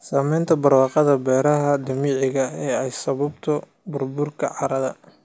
Saamaynta barwaaqada beeraha dabiiciga ah ee ay sababto burburka carrada.